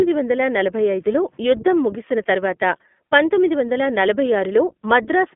వందల నలభై ఐదులో యుద్ధం ముగిసిన తర్వాత, పంతొమ్మిది వందల నలభై ఆరులో మద్రాసు